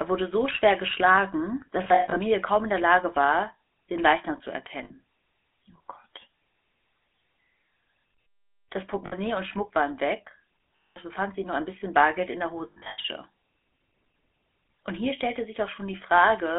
Er wurde so schwer geschlagen, dass seine Familie kaum in der Lage war, den Leichnam zu erkennen. Oh Gott. Das Portemonnaie und Schmuck waren weg, es befand sich noch ein bisschen Bargeld in der Hosentasche. Und hier stellte sich auch schon die Frage,